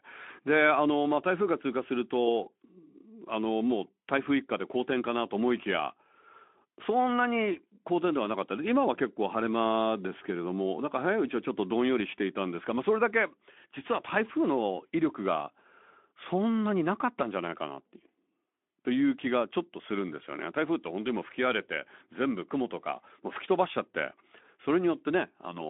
であの、まあ、台風が通過するとあの、もう台風一過で好天かなと思いきや、そんなに好天ではなかったです。今は結構晴れ間ですけれども、なんか早いうちはちょっとどんよりしていたんですが、まあそれだけ、実は台風の威力がそんなになかったんじゃないかなっていう。という気がちょっとするんですよね。台風って本当にもう吹き荒れて、全部雲とか、もう吹き飛ばしちゃって、それによってね、あの、